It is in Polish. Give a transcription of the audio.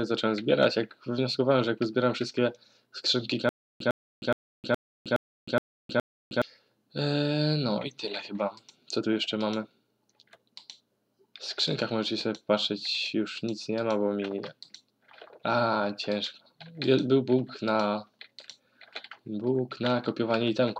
jest, zacząłem zbierać. Jak wnioskowałem, że jak zbieram wszystkie skrzynki kamienia, Eee, no i tyle chyba. Co tu jeszcze mamy? W skrzynkach możecie sobie patrzeć, już nic nie ma, bo mi a, ciężko. Był Bóg na... Bóg na kopiowanie itemków